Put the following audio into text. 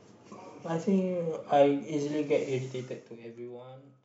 I think I easily get agitated to everyone